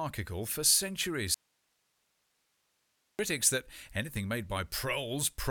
for centuries. critics that anything made by proles